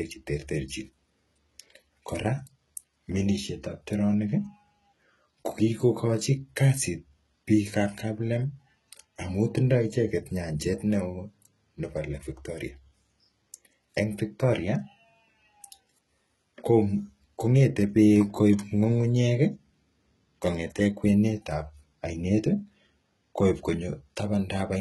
cheterterchin kora minishetab teronik kokikochi kasit biikab kaplem amun tindoo icheket nyenjet neo nepo lake victoria en victoria kong'ete beek koip ng'ung'unyek kong'eten kwenetab ainet koip konyo tabandab